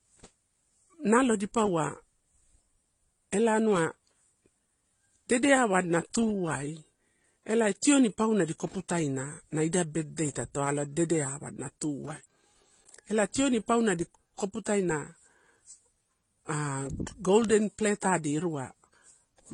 Nalo dipauwa ela anua dede awa adina tuai elai tioni pauna di koputaina, na idai birthday tadito aloaedia dedeawa adina tuai, ela tioni pauna di koputaina a golden pleta di irua